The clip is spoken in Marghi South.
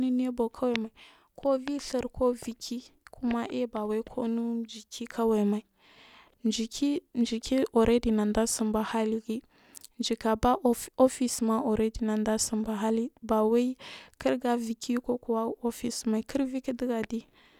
anu nebour kawaimai ku uvir ɗhir ku uvukeay kuma ai bawai anu jiki kawaimai jiki oredy nada sinba haligiyi jika ba office ma naɗa sinba haligi kik ga ubukey ku’uvu office mai kil evindiga ɗi